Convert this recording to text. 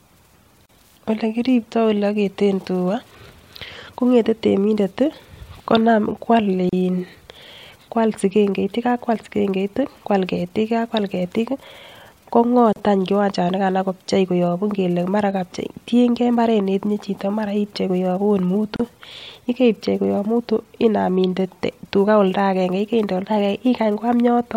Ole kirupto ole oketen tugaa kongete temindet tii konam. Kwal in sikengeit yekakwal sikengeit kwal ketik yekakwal ketik kongot anch kiwanchanikan ak kobchi koyon ingele mara kokapchei tiyengee imbaret netinye chito mara ipchei koyob ot mutu. Yekipchei koyob mutu inam inde tugaa olda agenge, yekende olda agenge ikany kwam yotoon